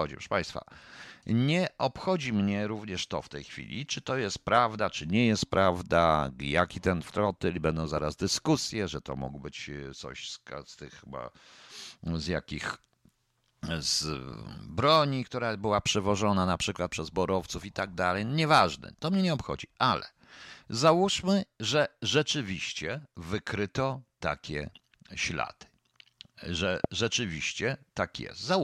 proszę Państwa. Nie obchodzi mnie również to w tej chwili, czy to jest prawda, czy nie jest prawda, jaki ten flotyl, będą zaraz dyskusje, że to mógł być e, coś z, z tych chyba, z jakich e, z broni, która była przewożona na przykład przez borowców i tak dalej. Nieważne, to mnie nie obchodzi, ale Załóżmy, że rzeczywiście wykryto takie ślady. Że rzeczywiście tak jest.